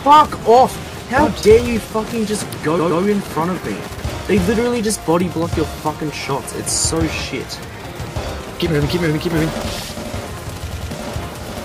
Fuck off! How what? dare you fucking just go in front of me? They literally just body block your fucking shots. It's so shit. Keep moving, keep moving, keep moving.